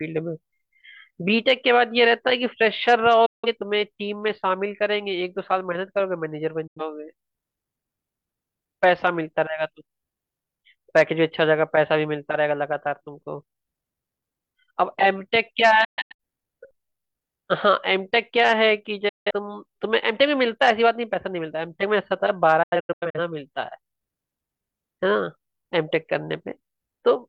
field में BTech के बाद ये रहता है कि फ्रेशर रहोगे तुम्हें टीम में शामिल करेंगे एक दो साल मेहनत करोगे मैनेजर बन जाओगे पैसा मिलता रहेगा तो पैकेज भी अच्छा हो जाएगा पैसा भी मिलता रहेगा लगातार तुमको अब एमटेक क्या है हाँ एमटेक क्या है कि जो तुम तुम्हें एमटेक में मिलता है ऐसी बात नहीं पैसा नहीं मिलता एमटेक में ऐसा था बारह हजार रुपये महीना मिलता है है ना एमटेक करने पे तो